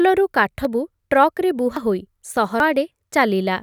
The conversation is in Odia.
କାଠ ସବୁ, ଟ୍ରକ୍‌ରେ ବୁହାହୋଇ, ସହରଆଡ଼େ ଚାଲିଲା ।